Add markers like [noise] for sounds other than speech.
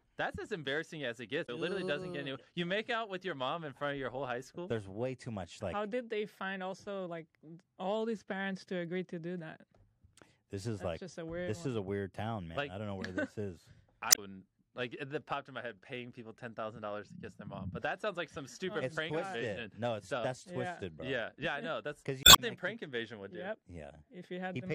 that's as embarrassing as it gets. Dude. literally doesn't get any. You make out with your mom in front of your whole high school. There's way too much. Like, how did they find also like all these parents to agree to do that? This is That's like just a weird. This one. is a weird town, man. Like, I don't know where this is. [laughs] I wouldn't. Like it, popped in my head, paying people ten thousand dollars to kiss their mom. But that sounds like some stupid it's prank twisted. invasion. No, it's so, that's twisted, yeah. bro. Yeah, yeah, I know. That's because something prank invasion would do. Yep. Yeah. If you had, he pays